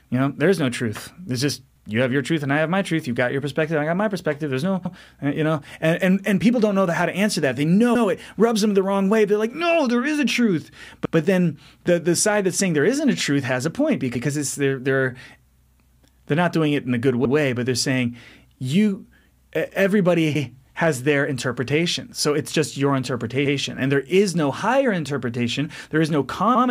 You know, there's no truth. It's just you have your truth and I have my truth. You've got your perspective. I got my perspective. There's no, uh, you know, and, and, and people don't know how to answer that. They know it rubs them the wrong way. They're like, no, there is a truth. But then the, the side that's saying there isn't a truth has a point because it's they're, they're, they're not doing it in a good way, but they're saying you, everybody has their interpretation. So it's just your interpretation. And there is no higher interpretation. There is no common